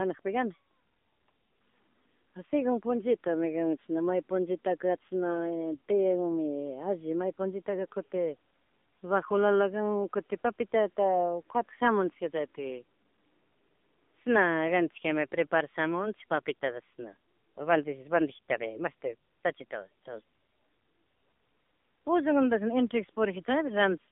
hanakpi kanni. Segùn punchitami kan chishna may punllitaka chishna tianmi alli may punllitaka kuntin bajo lalakan, kutin papitata katushamunchik chaytik chishnakanchik may preparash shamunchik pipitatada, chashna bandejitapi mashti churash. Pollokunash entregash puricji chaypi randishpa